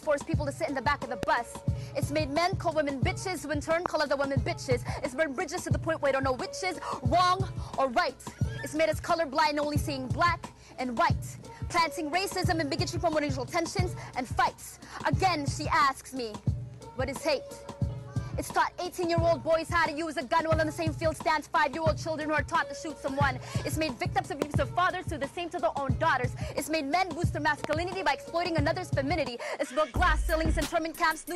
forced people to sit in the back of the bus. It's made men call women bitches, who in turn call other women bitches. It's burned bridges to the point where they don't know which is wrong or right. It's made us colorblind, only seeing black and white, planting racism and bigotry, promoting racial tensions and fights. Again, she asks me, what is hate? It's taught 18-year-old boys how to use a gun while on the same field stands 5-year-old children who are taught to shoot someone. It's made victims of abuse of fathers do the same to their own daughters. It's made men boost their masculinity by exploiting another's femininity. It's built glass ceilings, internment camps,